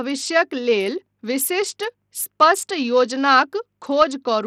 भविष्यक लेल विशिष्ट, स्पष्ट योजनाक खोज करू।